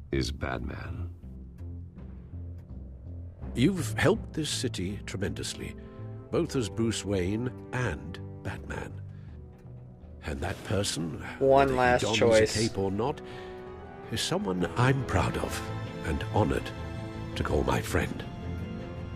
Is Batman. You've helped this city tremendously, both as Bruce Wayne and Batman. And that person, one last choice, cape or not, is someone I'm proud of and honored to call my friend.